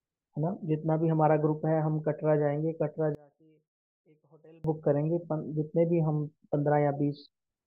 है ना जितना भी हमारा ग्रुप है हम कटरा जाएंगे कटरा जाके एक होटल बुक करेंगे पन, जितने भी हम पंद्रह या बीस